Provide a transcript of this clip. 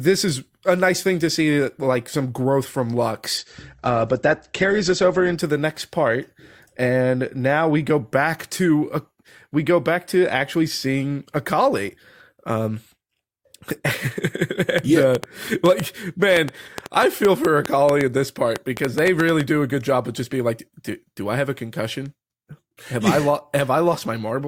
this is a nice thing to see, like some growth from Lux. Uh, but that carries us over into the next part, and now we go back to a, we go back to actually seeing Akali. Um, and, yeah, uh, like man, I feel for Akali in this part because they really do a good job of just being like, do, do I have a concussion? Have I lo- have I lost my marbles?